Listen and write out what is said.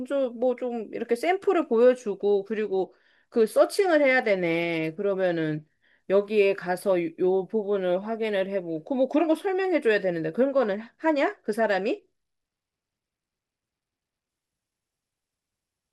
먼저 뭐 좀 이렇게 샘플을 보여주고, 그리고 그 서칭을 해야 되네. 그러면은 여기에 가서 요, 요 부분을 확인을 해보고, 그뭐 그런 거 설명해줘야 되는데, 그런 거는 하냐? 그 사람이?